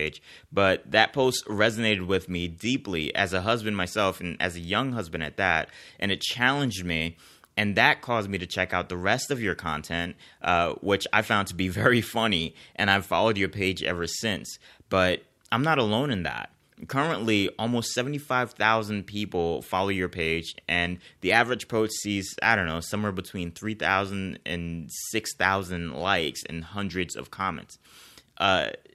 page but that post resonated with me deeply as a husband myself and as a young husband at that and it challenged me and that caused me to check out the rest of your content, uh, which I found to be very funny, and I've followed your page ever since. But I'm not alone in that currently almost 75,000 people follow your page and the average post sees I don't know somewhere between 3,000 and 6,000 likes and hundreds of comments. Uh,